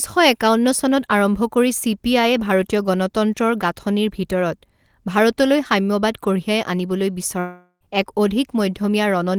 শ একাৱন্ন চনত আৰম্ভ কৰি চি পি আইয়ে ভাৰতীয় গণতন্ত্ৰৰ গাঁথনিৰ ভিতৰত ভাৰতলৈ সাম্যবাদ কঢ়িয়াই আনিবলৈ বিচৰা এক অধিক মধ্যমীয়া